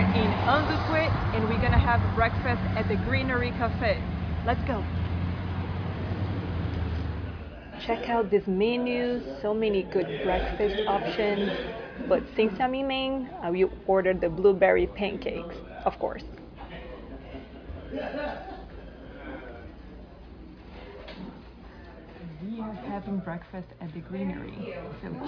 the Greenery Cafe. Let's go. Check out this menu, so many good breakfast options. But since I'm in Maine, I will order the blueberry pancakes, of course. We are having breakfast at the Greenery, so